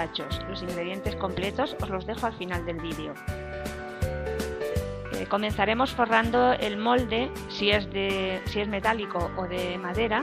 pistachos. Los ingredientes completos os los dejo al final del vídeo. Eh, comenzaremos forrando el molde, si es, de, si es metálico o de madera,